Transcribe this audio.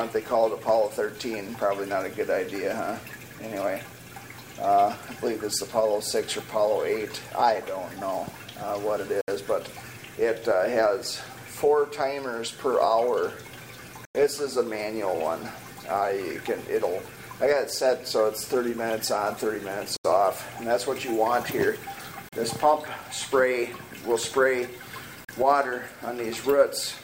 don't they called it Apollo 13. Probably not a good idea, huh? Anyway, uh, I believe it's Apollo 6 or Apollo 8. I don't know uh, what it is, but it uh, has four timers per hour. This is a manual one. Uh, you can it'll I got it set so it's 30 minutes on, 30 minutes off, and that's what you want here. This pump spray will spray water on these roots